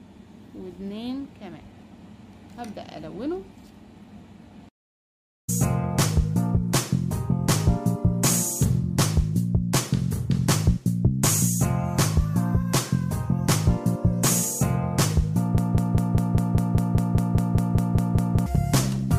ودنين كمان هبدأ الونه